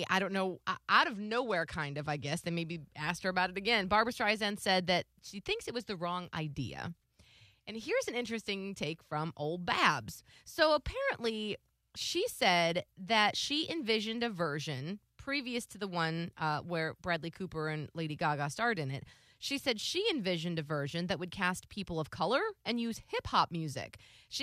I don't know, out of nowhere, kind of, I guess, they maybe asked her about it again. Barbra Streisand said that she thinks it was the wrong idea. And here's an interesting take from old Babs. So apparently, she said that she envisioned a version previous to the one uh, where Bradley Cooper and Lady Gaga starred in it. She said she envisioned a version that would cast people of color and use hip hop music. She